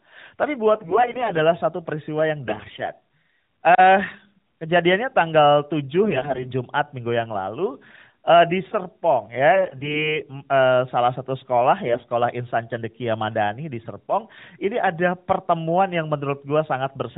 Tapi buat gue ini adalah satu peristiwa yang dahsyat. Uh, kejadiannya tanggal 7 ya hari Jumat minggu yang lalu uh, di Serpong ya di uh, salah satu sekolah ya sekolah Insan Cendekia Madani di Serpong ini ada pertemuan yang menurut gue sangat